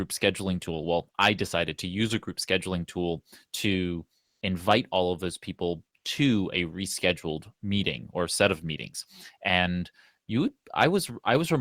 scheduling tool. Well, I decided to use a group scheduling tool to invite all of those people to a rescheduled meeting or set of meetings. And you I was I was remarkably